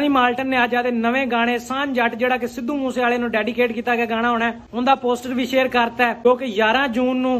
Malton ਨੇ ਅੱਜ ਆਦੇ ਨਵੇਂ ਗਾਣੇ ਸਾਨ ਜੱਟ ਜਿਹੜਾ ਕਿ ਸਿੱਧੂ ਮੂਸੇ ਵਾਲੇ ਨੂੰ ਡੈਡੀਕੇਟ ਕੀਤਾ ਗਿਆ ਗਾਣਾ ਹੋਣਾ ਉਹਦਾ ਪੋਸਟਰ ਵੀ ਸ਼ੇਅਰ ਕਰਤਾ ਹੈ 11 ਜੂਨ ਨੂੰ